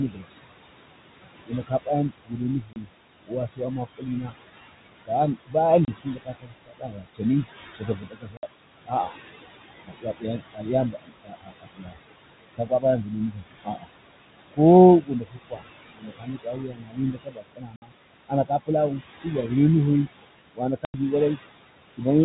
Mulhai, wu ndaka p’a yau Vulu mufyiwi, Sai wa u'ma ƙulina, kayana ba yaddai Sinni ndaka Lthau, ta ɗava cani daga vurɗakasi, a a, a p ap’ yan api-yani bu a p’aya, ta kwa yan Vuli nufyasi, a,a, ko wu ndakhi ƙuwa wu ndaka muc’a wuyana, ui andaka ba ƙina ma, a ndaka pulawu, tuba Vulu nifiwi wa ndaka ʒhi walai, Suban yu